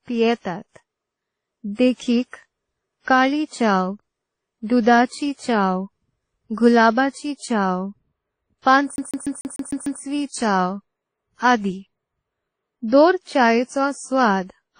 पियतात। देकिक काळी चाव दूधाची चाव गुलाबाची चाव। पांचवी चाव आदि दोर चायेको स्वाद